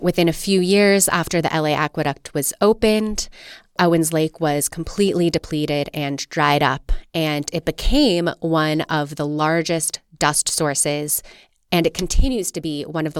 within a few years after the LA aqueduct was opened, Owens Lake was completely depleted and dried up, and it became one of the largest dust sources, and it continues to be one of the